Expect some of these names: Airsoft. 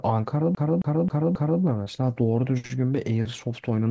Ankara'da da mesela doğru düzgün bir Airsoft